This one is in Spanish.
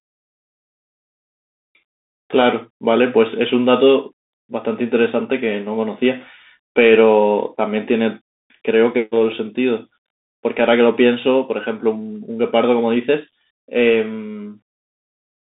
Claro, vale, pues es un dato bastante interesante que no conocía, pero también tiene, creo que todo el sentido, porque ahora que lo pienso, por ejemplo, un, un guepardo, como dices, em,